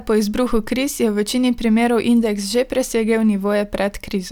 po izbruhu kriz je v večini primerov indeks že presegel nivoje pred krizo.